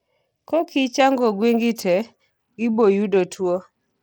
Kokichanjo gwengi tee, giboyudo tuo